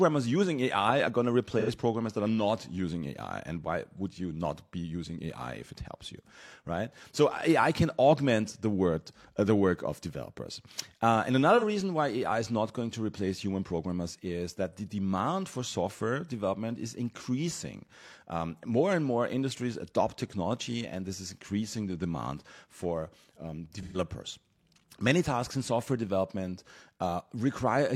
programmers using AI are going to replace programmers that are not using AI. And why would you not be using AI if it helps you, right? So AI can augment the word, uh, the work of developers. Uh, and another reason why AI is not going to replace human programmers is that the demand for software development is increasing. Um, more and more industries adopt technology, and this is increasing the demand for um, developers many tasks in software development uh, require a